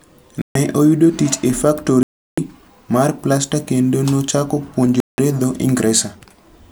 Ne oyudo tich e faktori mar plasta kendo nochako puonjore dho Ingresa.